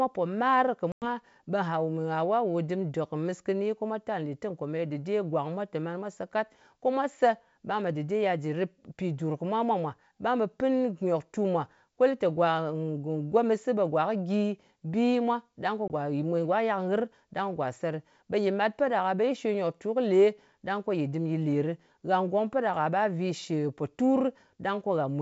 mwa pò mar kɨ mwa, ɓe haw hawa-u dɨm dɨk mɨs kɨni, ko mwa tal nletɨng kòmeye dɨde gwàng mwa te man mwa se kat. Ko mwa sē ɓang bɛ dɨde ya jɨ rɨp pidùr kɨ mwa mwa mwà. Ɓang ɓe pɨn nyòktu mwa, ko lɨ te gwa gomɨsɨ, ɓe gwa kɨ gyi bi mwa ɗang ko gwà. Gwà kɨ yak nghɨr ɗang gwà se ɗɨ. Yɨ màt pet ɗak-a ɓe yi shwe nyoktu kɨ le ɗang ko yɨ dɨm yɨ lè ɗɨ. Gha ngong pet ɗak-a ɓa vi shɨ poturɨ ɗang ko gha